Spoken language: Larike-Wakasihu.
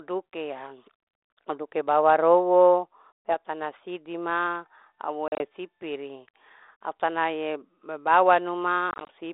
dukea au duke bawa rowo pea au tana sidima aue sipiri au tana iye babawanu ma au